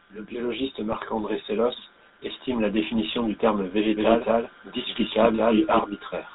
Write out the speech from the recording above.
Le biologiste Marc-André Selosse estime la définition du terme végétal discutable et arbitraire.